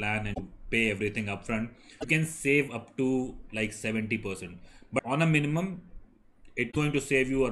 plan and you pay everything upfront, can save up to like 70%. on a minimum, it going to save you